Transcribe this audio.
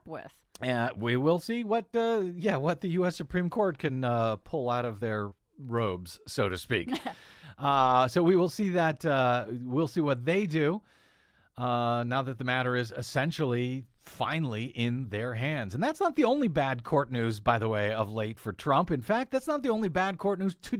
with. Yeah, we will see what uh, yeah what the U.S. Supreme Court can uh, pull out of their robes, so to speak. uh, so we will see that uh, we'll see what they do. Uh, now that the matter is essentially finally in their hands. And that's not the only bad court news, by the way, of late for Trump. In fact, that's not the only bad court news